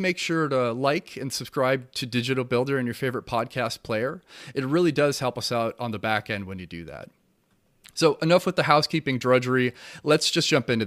make sure to like and subscribe to Digital Builder in your favorite podcast player. It really does help us out on the back end when you do that. So, enough with the housekeeping drudgery. Let's just jump into